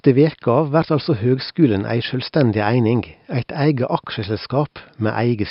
veke av vert altså høgskulen ei sjølvstendig eining eit eige aksjeselskap med eige